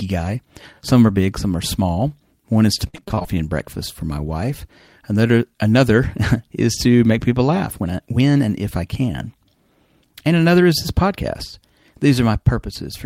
ikigai. Some are big, some are small. One is to make coffee and breakfast for my wife. Another, another is to make people laugh when, I, when and if I can. And another is this podcast. These are my purposes for